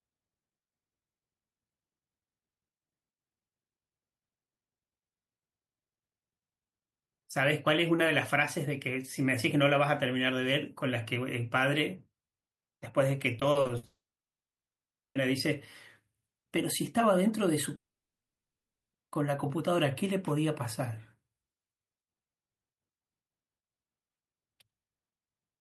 ¿Sabes cuál es una de las frases de que si me decís que no la vas a terminar de ver, con las que el padre, después de que todo dice, pero si estaba dentro de su con la computadora, ¿qué le podía pasar?